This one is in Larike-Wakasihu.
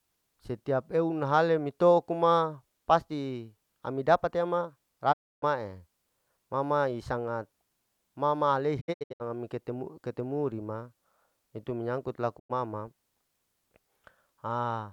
setiap eu nahale metokuma pasti ami dapat te ma radum ma'e, ma ma'i sangat ma ma aleihe yang ami ketemu ketemu dima yaitu menyangkut laku ma ma, haa